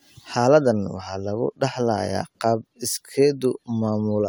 Xaaladdan waxaa lagu dhaxlayaa qaab iskeed u maamula